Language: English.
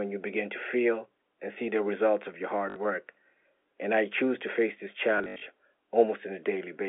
when you begin to feel and see the results of your hard work. And I choose to face this challenge almost on a daily